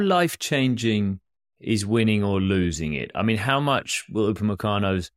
life changing is winning or losing it? I mean, how much will Upamecano's